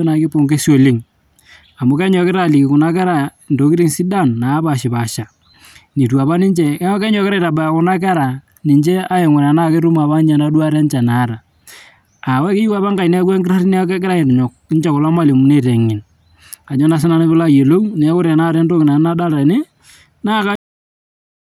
kepongezi oleng amu egira anyok aliki nkera ntokitin sidan napashipaasha neaku kenyokita aingura nkera ana ketum ninche enduata naata aa keyieu apa enkae neaku orkitari nakepuoi aitengen neaku ore entoki nadolita tene